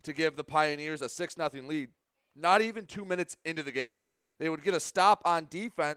to give the Pioneers a six 0 lead not even two minutes into the They would get a stop on defense,